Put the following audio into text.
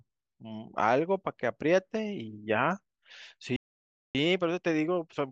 mm, algo para que apriete y ya. Sí, por eso te digo, soy